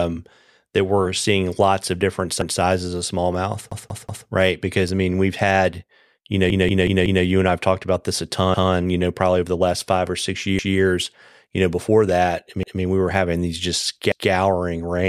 that we're seeing lots of different sizes of smallmouth, right? Because I mean, we've had, you know, you and I've talked about this a ton, you know, probably over the last five or six years. You know, before that, I mean, we were having these just scouring